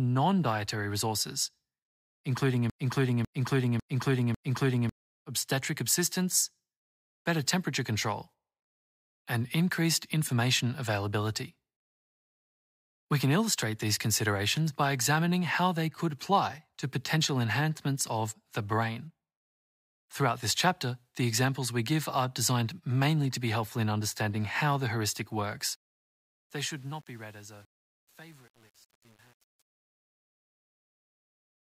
non dietary resources, including obstetric assistance, better temperature control, and increased information availability. We can illustrate these considerations by examining how they could apply to potential enhancements of the brain. Throughout this chapter, the examples we give are designed mainly to be helpful in understanding how the heuristic works. They should not be read as a favourite list of the enhancements we think look most promising.